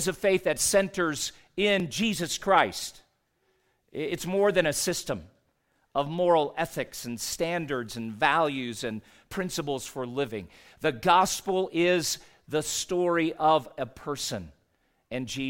a faith that centers in Jesus Christ. It's more than a system of moral ethics and standards and values and principles for living. The gospel is the story of a person, and